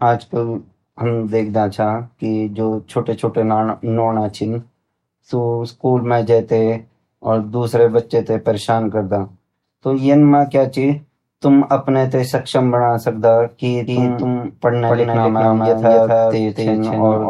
आजकल देखद छ कि जु छुट छुट नौना छ सु स्कूल म जै कैं और दूसरा बच्चा तैं परेशान करद तो यन म क्या छ कि तुम अपना तैं सक्षम बणे सकद कि तुम पढना लिखना म यथ्यां तेज छन और